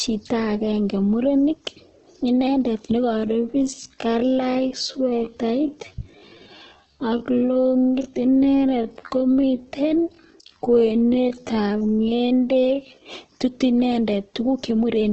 Chito nemitei kotutu timnda Eng ngendeek ngendeee Chu koyache